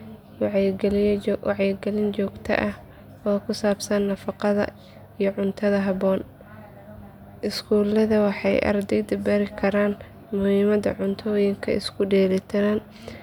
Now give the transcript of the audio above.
wacyigelin joogto ah oo ku saabsan nafaqada iyo cuntada habboon. Iskuuladu waxay ardayda bari karaan muhiimadda cuntooyinka isku dheellitiran